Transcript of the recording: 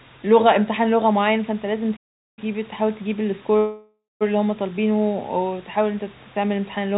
لغة امتحان لغة معين فانت لازم تجيب تحاول تجيب السكور اللي هم طالبينه وتحاول انت تعمل امتحان